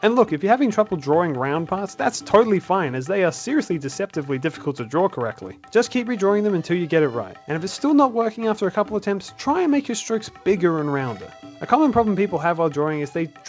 And look, if you're having trouble drawing round parts, that's totally fine as they are seriously deceptively difficult to draw correctly. Just keep redrawing them until you get it right. And if it's still not working after a couple attempts, try and make your strokes bigger and rounder. A common problem people have while drawing is they